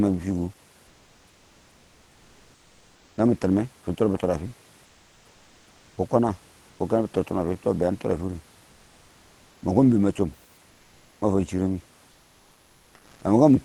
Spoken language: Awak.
ma fankuwɪbʊ fɪkʊ namɪ tɛn mɛ bɪtər tərim a fɪkɔ kəna kəbɪ tər tərim a fɪ namɪ bɛ yanɪ tor fɪrim ma been ina shəm ma fanm shɪre mɪ kə mɪ